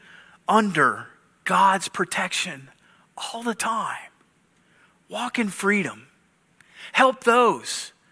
under God's protection all the time. Walk in freedom. Help those